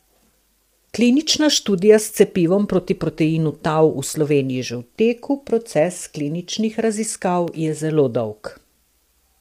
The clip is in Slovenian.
Klinična študija s cepivom proti proteinu tau v Sloveniji že v teku Proces kliničnih raziskav je zelo dolg.